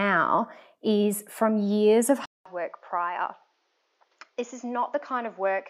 now is from years of hard work prior. This is not the kind of work